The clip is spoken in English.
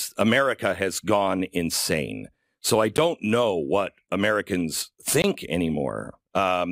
America has gone insane. So I don't know what Americans think anymore. Um,